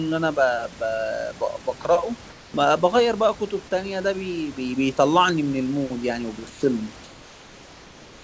اللي انا ب... ب... ب... بقراه ما بغير بقى كتب تانية ده بي... بي... بيطلعني من المود يعني وبيفصلني